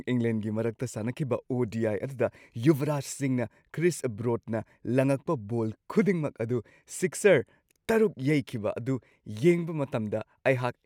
ꯏꯪꯂꯦꯟꯒꯤ ꯃꯔꯛꯇ ꯁꯥꯟꯅꯈꯤꯕ ꯑꯣ.ꯗꯤ.ꯑꯥꯏ. ꯑꯗꯨꯗ ꯌꯨꯕꯔꯥꯖ ꯁꯤꯡꯅ ꯀ꯭ꯔꯤꯁ ꯕ꯭ꯔꯣꯗꯅ ꯂꯪꯉꯛꯄ ꯕꯣꯜ ꯈꯨꯗꯤꯡꯃꯛ ꯑꯗꯨ ꯁꯤꯛꯁꯔ ꯇꯔꯨꯛ ꯌꯩꯈꯤꯕ ꯑꯗꯨ ꯌꯦꯡꯕ ꯃꯇꯝꯗ ꯑꯩꯍꯥꯛ